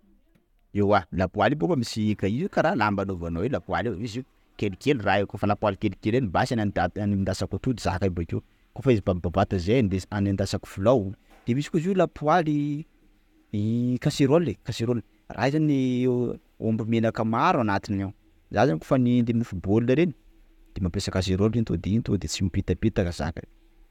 Ewa lapoaly io bôka misy; ka- io kara lamba anaovano io lapoaly io, izy io, kelikely raha io, kôfa lapoaly kelikely basy anendasako atody zaka io bakeo, koafa izy bav- bavata zay anendasako filao, de misy koa izy io lapoaly kaseroly, kasiraoly! _x000D_ Raha io zany omby menaka maro anatiny ao; za zany kôfa anendy mofo bol reny de mampiasa kasiraoly zany to de, iny to de tsy mipetapetaka zaka io